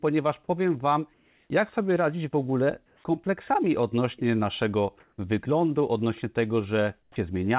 ponieważ powiem Wam, jak sobie radzić w ogóle z kompleksami odnośnie naszego wyglądu, odnośnie tego, że się zmieniamy,